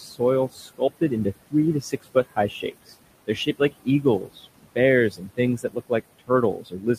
soil sculpted into three to six foot high shapes. They're shaped like eagles, bears, and things that look like turtles or lizards.